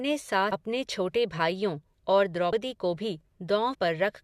साथ अपने छोटे भाइयों, और द्रौपदी को भी, दॉंव पर रखकर,